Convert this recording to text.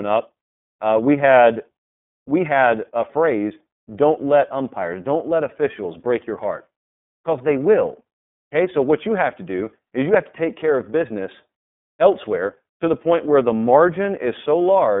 up, uh, we had we had a phrase don't let umpires, don't let officials break your heart because they will. Okay, so what you have to do is you have to take care of business elsewhere to the point where the margin is so large